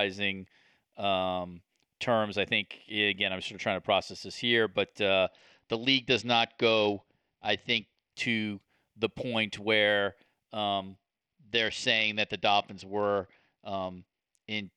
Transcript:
um, terms, I think. Again, I'm sort of trying to process this here, but uh, the league does not go, I think, to the point where um, they're saying that the Dolphins were. Um, and